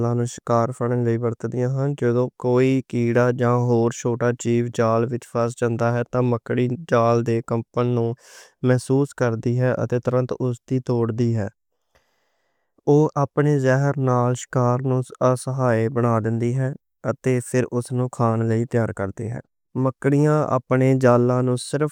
تاں جو کوئی کیڑا یا ہور چھوٹا جیو جال وچ فس جاندا اے، تے مکڑی جال دے کمپن نوں محسوس کر دی اے تے تورنت اوہدے تے پہنچ دی اے۔ اوہ اپنے زہر نال شکار نوں بے حرکت بنا دی اے، اتے پھر اس نوں کھان لئی تیار کر دی اے۔ مکڑیاں اپنے جال نوں صرف